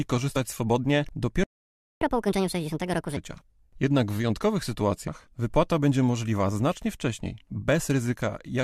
korzystać swobodnie dopiero po ukończeniu 60 roku życia. Jednak w wyjątkowych sytuacjach wypłata będzie możliwa znacznie wcześniej, bez ryzyka